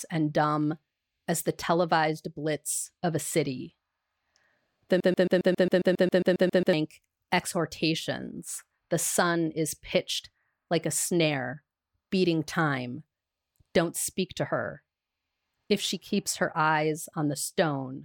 and dumb as the televised blitz of a city. The blank exhortations. The sun is pitched like a snare, beating time. Don't speak to her. If she keeps her eyes on the stone,